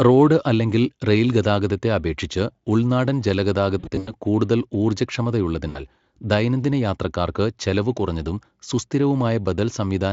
road അല്ലെങ്കിൽ rail ഗതാഗതത്തെ അപേക്ഷിച്ച് ഉൾനാടൻ ജലഗതാഗതത്തിന് കൂടുതൽ ഊർജ്ജക്ഷമതയുള്ളതിനാൽ ദൈനംദിന യാത്രക്കാർക്ക് ചെലവ് കുറഞ്ഞതും സുസ്ഥിരവുമായ ബദൽ സംവിധാനമായി